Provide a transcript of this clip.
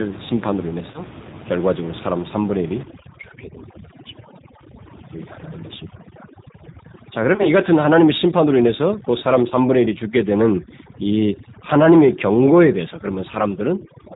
심판으로 인해서 결과적으로 사람 3분의 1이 죽게 된다고 하는 것입니다. 그게 하나님의 심판이다. 자, 그러면 이 같은 하나님의 심판으로 인해서 그 사람 3분의 1이 죽게 되는 이 하나님의 경고에 대해서 그러면 사람들은